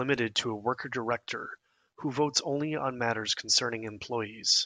limited to a Worker-Director, who votes only on matters concerning employees.